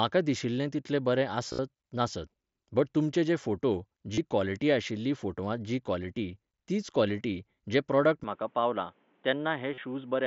म्हाका दिशिल्लें तितले बरे आसत, नासत. बट तुमचे जे फोटो, जी कॉलिटी आशिल्ली फोटवांत जी कॉलिटी, तीच कॉलिटी, जें प्रॉडक्ट म्हाका पावलां, तेन्ना हे शूज बरे